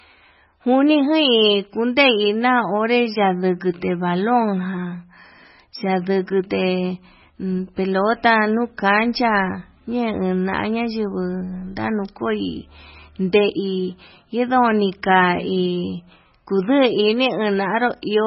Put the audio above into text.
njuni njui undei na'a onré yandukute valón ján yandukute, pelota nuu cancha nunai ñayunguu yanokoi ndei indonika hí kuduu ini unaró iho